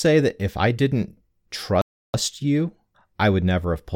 say that if I didn't trust you, I would never have pulled